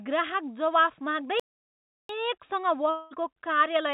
ग्राहक जवाफ माग्दै वेगसँग वकिलको कार्यालयमा